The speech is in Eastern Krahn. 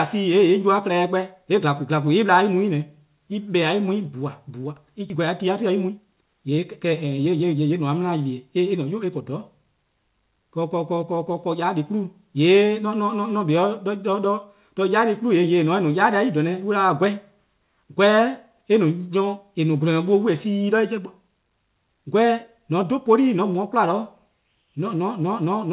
see :yee' :ylee:+-a klehkpeh :yee' glakun :glakun or ple or mu on :neh 'o, en kpa en mu :bhua' :bhua' gweh 'de tu+-a 'dlu-dih en mu :ne 'o. :yee' :nobo-yor-eh 'mla-ken :ylee:-a 'nynuu: me-: 'ble 'toror' 'de yai' deh klu-'. :yee' :mor 'on 'kpa 'de yai' deh klu-' :yee' yai'-deh+-a :klaba' :ne :eh :ne-a 'de 'yi-deh+ 'klu-' an 'da-dih 'gweh, 'gweh eh no deh :eh no-a :gwlor-nyor dee see 'de eh 'jeh bo. 'Gweh, :mor :on 'dhu poli' :on mu 'kwla, :mor :on